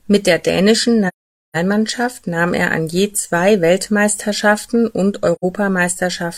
Mit der dänischen Nationalmannschaft nahm er an je zwei Weltmeisterschaften und Europameisterschaften